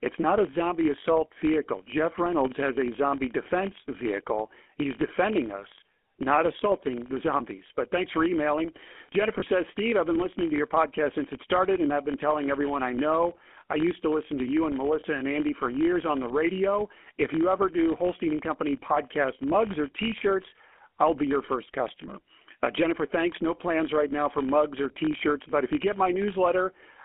it's not a zombie assault vehicle. Jeff Reynolds has a zombie defense vehicle. He's defending us not assaulting the zombies. But thanks for emailing. Jennifer says, Steve, I've been listening to your podcast since it started, and I've been telling everyone I know. I used to listen to you and Melissa and Andy for years on the radio. If you ever do Holstein and Company podcast mugs or t shirts, I'll be your first customer. Uh, Jennifer, thanks. No plans right now for mugs or t shirts, but if you get my newsletter,